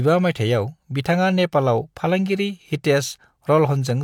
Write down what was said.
माइथायाव बिथाङा नेपालाव फालांगिरि हितेश रल्हनजों